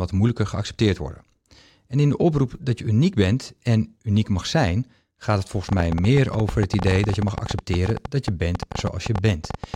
wat moeilijker geaccepteerd worden. En in de oproep dat je uniek bent en uniek mag zijn, gaat het volgens mij meer over het idee dat je mag accepteren dat je bent zoals je bent.